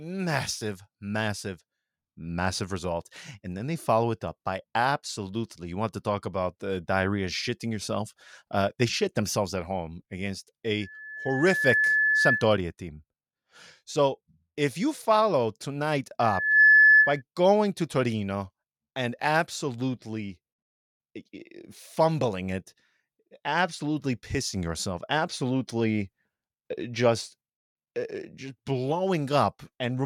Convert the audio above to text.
massive, massive, massive result. And then they follow it up by absolutely, you want to talk about uh, diarrhea shitting yourself? Uh, they shit themselves at home against a horrific Sampdoria team. So if you follow tonight up by going to Torino and absolutely eh, eh, fumbling it, absolutely pissing yourself, absolutely uh, just uh, uh, just blowing up and